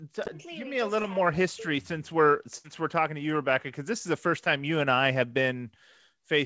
t- give me a little more history since we're since we're talking to you, Rebecca, because this is the first time you and I have been face